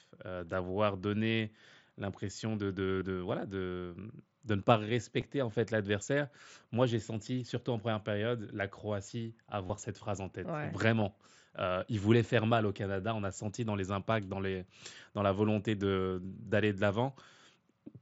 euh, d'avoir donné l'impression de, de, voilà, de, de ne pas respecter en fait l'adversaire. Moi, j'ai senti, surtout en première période, la Croatie avoir cette phrase en tête. Vraiment. Euh, ils voulaient faire mal au Canada. On a senti dans les impacts, dans, les, dans la volonté d'aller de l'avant.